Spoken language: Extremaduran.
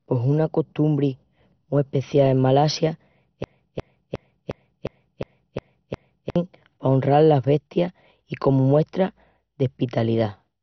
Pos una costumbri mu especial en Malasia es hazin pa onral las vesitas i comu muestra d'espitalidá.